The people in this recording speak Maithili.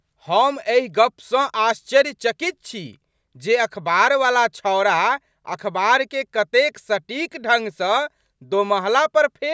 हम एहि गपसँ आश्चर्यचकित छी जे अखबारवला छौड़ा अखबार केँ कतेक सटीक ढंग सँ दोमहला पर फेक